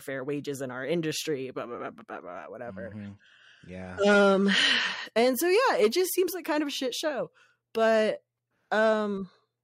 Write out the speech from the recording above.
fair wages in our industry, blah blah blah blah, blah whatever. Mm-hmm. Yeah. Um, and so yeah, it just seems like kind of a shit show, but um,